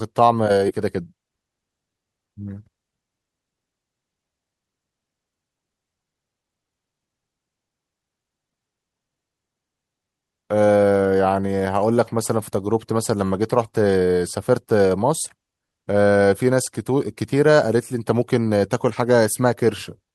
الطعم يفرق كده كده مم. آه يعني هقول لك مثلا في تجربتي مثلا لما جيت رحت سافرت مصر آه في ناس كتو- كتيرة قالت لي انت ممكن تاكل حاجة اسمها كرشة